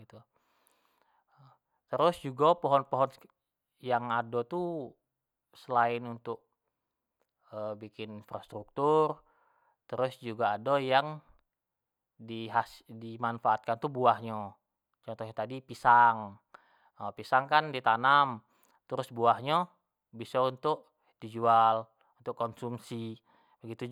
gitu, terus jugo pohon se yang ado tu selain untuk bikin infrastruktur terus jugo ado yang di has di manfaatkan buah nyo, contoh nyo tadi pisang, pisang kan di tanam terus buah nyo biso untuk di jual untuk konsumsi, gitu